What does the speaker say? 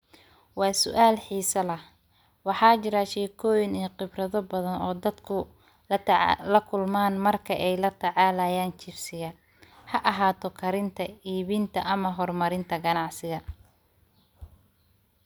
Waa sual xiso leh, Waxaa jira shekoyin badan oo dadka ay la kulman markey latacalayan chibsiga. Haa ahato ,karinta, ibinta ama hormarinta ganacsiga .